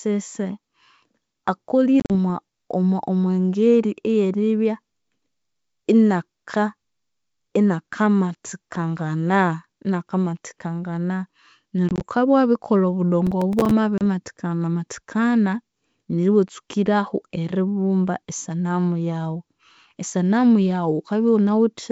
akolire omwa omwangeri eyeribya inaka inakamathikangana. Neryo ghukabya wabirikolha obudongo obo ibwamabirimathikana mathikana, iwatsuka erikolha esanamu yaghu. Esanamu yaghu ghukabya ighunawitheyu